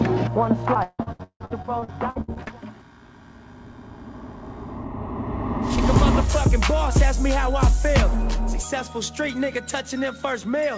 wanna slice, got to roll the dice. Fucking boss asked me how I feel. Successful street nigga touching them first meals.